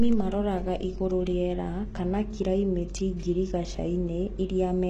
maroraga igũrũ rĩera kana kiraimĩti girigacainĩ ĩrĩa